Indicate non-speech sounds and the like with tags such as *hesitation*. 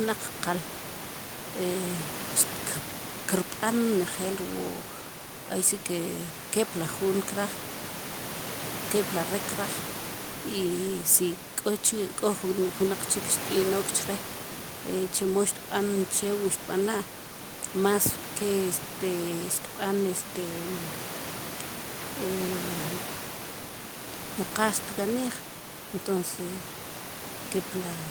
wnaq qal *hesitation* kirb'an nejeel wu ayi si ke kepla jun kraaj kip la re' kraaj i si k'o chi' k'o jun wnaq xtb'inook chre' chemo xtkb'an che wu xtb'anla' mas que este xtb'an este *hesitation* o qa xtganij entonces kepla